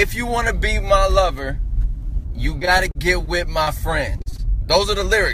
If you want to be my lover, you got to get with my friends. Those are the lyrics,